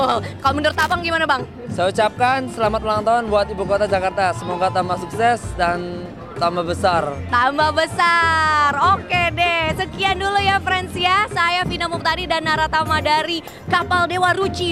Kalau menurut Abang gimana, Bang? Saya ucapkan selamat ulang tahun buat ibu kota Jakarta. Semoga tambah sukses dan tambah besar. Tambah besar. Oke deh. Sekian dulu ya friends ya. Saya Vina Muktari dan Naratama dari kapal Dewa Ruci